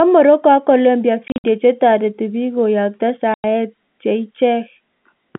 Morroco ak Colombia video che tareti biik koyakto saet che icheek